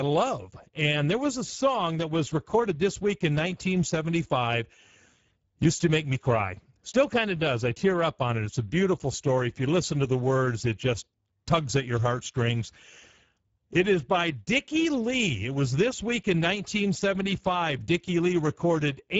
love. And there was a song that was recorded this week in 1975, used to make me cry. Still kind of does. I tear up on it. It's a beautiful story. If you listen to the words, it just tugs at your heartstrings. It is by Dickie Lee. It was this week in 1975. Dickie Lee recorded